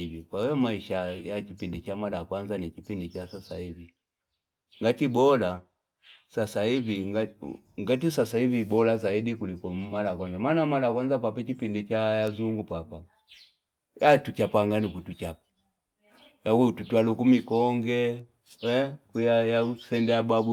hiv ko Maisha ya chipindi chamala kwanza nichipindi chasasahiv ngati bora sasa hiv bora, ngati sasa hivi bora zaidi kuliko mara ya kwanza mana mara kwanza pati pindi ya wazungu papa yatuchambanga nakutuchapa yakutuswalu kumikonge yakusenda yababu